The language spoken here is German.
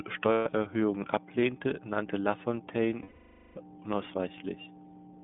Steuererhöhungen ablehnte, nannte Lafontaine unausweichlich.